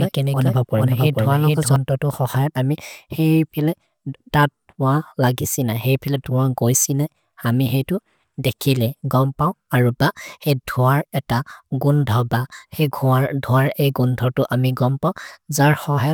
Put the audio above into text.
केनेक अनुभव् परेम। हेइ ध्व लोग जन्ततो अहयत् अमि हेइ फिले तत् ध्व लगिसि न। हेइ फिले ध्व गोइसि न। अमि हेतु देखिले गौन् पओ। अर्ब हेइ ध्वर् एत गुन् धव् ब। हेइ ध्वर्, ध्वर् ए गुन् धव् तु। अमि गौन् पओ। जर् अहयत्